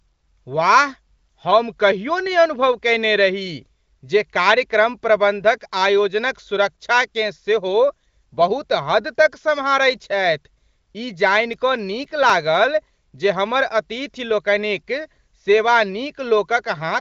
वाह, हम कहियो नहि अनुभव कएने रही जे कार्यक्रम प्रबन्धक आयोजनक सुरक्षाकेँ सेहो बहुत हद तक सम्हारै छथि! ई जानि कऽ नीक लागल जे हमर अतिथिलोकनिक सेवा नीक लोकक